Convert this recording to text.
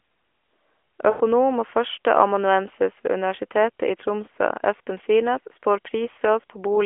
Økonom og førsteamanuensis ved Universitetet i Tromsø, Espen Sirnes, spår prisras på